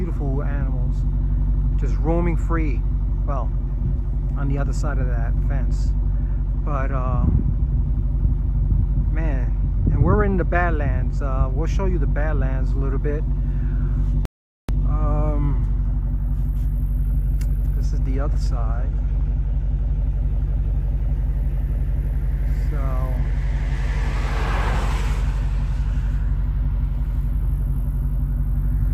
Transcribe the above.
beautiful animals just roaming free. Well, on the other side of that fence. But, uh, man, and we're in the Badlands. Uh, we'll show you the Badlands a little bit. Um, this is the other side.